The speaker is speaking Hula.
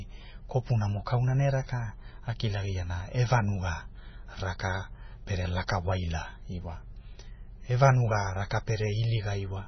kopunamo kauna ne raka, a kilagiana e vanuga raka pere lakawailai iwa, e vanuga raka pere iliga iwa